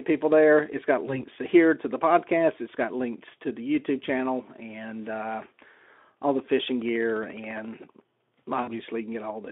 people there. It's got links here to the podcast, it's got links to the YouTube channel, and uh, all the fishing gear. And obviously, you can get a hold of